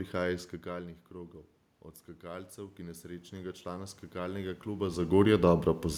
prihaja iz skakalnih krogov, od skakalcev, ki nesrečnega člana Skakalnega kluba Zagorje dobro